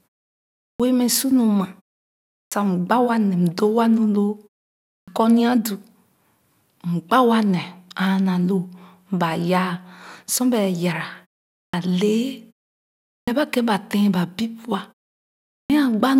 ba bee mɛ sa mu ma sa mgba wa me m dɔ wa nu loo kɔnia du m gba wa ne aa na luu ba yah sor ba yara lee ɛrɛ ba kèn ba tèn ba bip wa mɛɛ a gba